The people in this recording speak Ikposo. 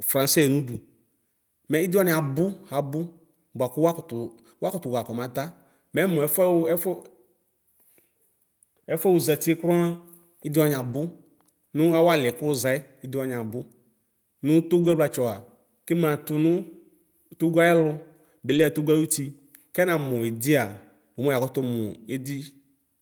fraŋsɛ nudu. Mɛidiwaniabu abu buaku wuakutu. Wuakutuɣa kɔmata, menu efue wu efue. Ɛfue wuzatie kuraŋŋ idiwani abu nu awaliɛ kuuʒaɛ idiwane abu. Nu Togoe ɛvlatsɔa, kimatu nu Togoe ayɛlu beliɣa Togo ayuti kɛnamuidia, ɔmuɛ yakutu mu idi